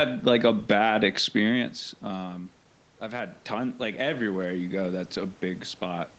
had like a bad experience. Um, I've had ton like everywhere you go, that's a big spot.